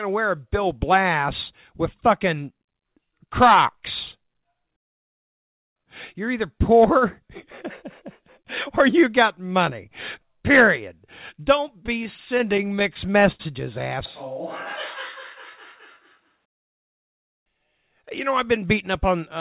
gonna wear a Bill Blass with fucking Crocs. You're either poor or you got money. Period. Don't be sending mixed messages, asshole. you know, I've been beating up on